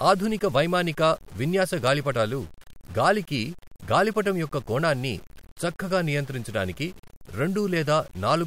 ఆధునిక వైమానిక విన్యాస గాలిపటాలు గాలికి గాలిపటం యొక్క కోణాన్ని చక్కగా నియంత్రించడానికి రెండు లేదా నాలుగు